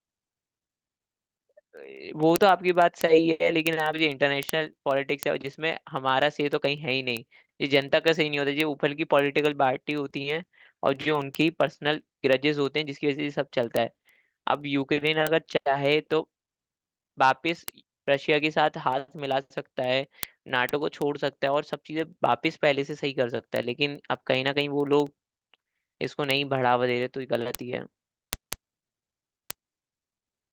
वो तो आपकी बात सही है लेकिन आप हो जो इंटरनेशनल पॉलिटिक्स है जिसमें हमारा सही तो कहीं है ही नहीं ये जनता का सही नहीं होता ये ऊपर की पॉलिटिकल पार्टी होती है और जो उनकी पर्सनल ग्रजेस होते हैं जिसकी वजह से ये सब चलता है अब यूक्रेन अगर चाहे तो वापस रशिया के साथ हाथ मिला सकता है नाटो को छोड़ सकता है और सब चीजें वापस पहले से सही कर सकता है लेकिन अब कहीं ना कहीं वो लोग इसको नहीं बढ़ावा दे रहे तो ये गलत ही है